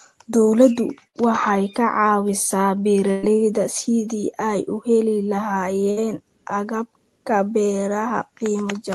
Dawladdu waxay ka caawisaa beeralayda sidii ay u heli lahaayeen agabka beeraha qiimo